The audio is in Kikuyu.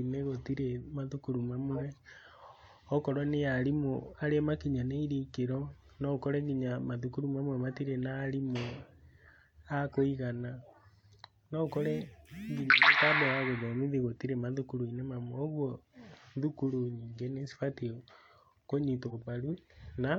gũtirĩ mathukuru mamwe, okorwo ni arimũ, harĩa makinyanĩirie ikĩro, noũkore nginya, mathukuru mamwe matirĩ nginya, arimũ a kũigana, noũkore nginya mĩtambo ya gũthomithia gũtirĩ mathukuru-inĩ mamwe, ũguo thukuru nyingĩ nĩcibatiĩ kũnyitwo mbaru, na,